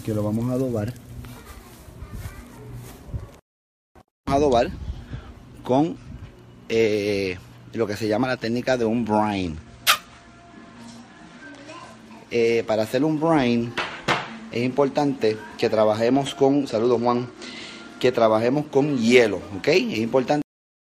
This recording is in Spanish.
que lo vamos a adobar adobar con eh, lo que se llama la técnica de un brine eh, para hacer un brine es importante que trabajemos con saludos Juan que trabajemos con hielo ok es importante